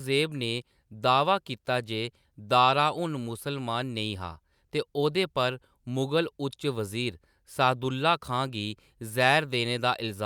ने दा‌‌ह्‌वा कीता जे दारा हून मुस्लिम नेईं हा ते ओह्दे पर मुगल उच्च वज़ीर सादुल्ला खान गी जैह्‌र देने दा